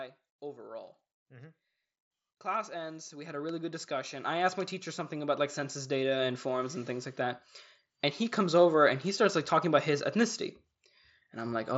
overall. Mm-hmm. Class ends. We had a really good discussion. I asked my teacher something about like census data and forms and things like that, and he comes over and he starts like talking about his ethnicity, and I'm like,